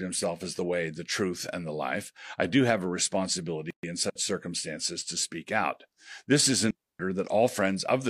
himself as the way, the truth, and the life, I do have a responsibility in such circumstances to speak out. This is in order that all friends of the